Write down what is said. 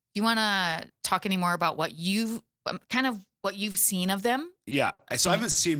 Do you want to talk any more about what you um, kind of what you've seen of them? Yeah, so I mm-hmm. haven't seen